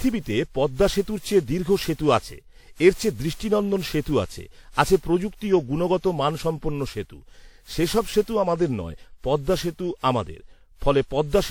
পৃথিবীতে পদ্মাসেতুর চেয়ে দীর্ঘ সেতু আছে৷এর চেয়ে দৃষ্টিনন্দন সেতু আছে৷ আছে প্রযুক্তি ও গুণগত মানসম্পন্ন সেতু৷ সেসব সেতু আমাদের নয়, পদ্মাসেতু আমাদের৷ফলে পদ্মাসেতু